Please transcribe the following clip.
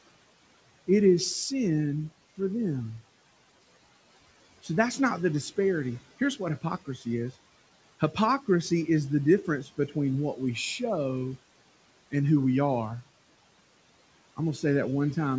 it is sin for them. So that's not the disparity. Here's what hypocrisy is hypocrisy is the difference between what we show and who we are. I'm going to say that one time.